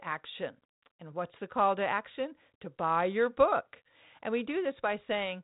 action. And what's the call to action? To buy your book. And we do this by saying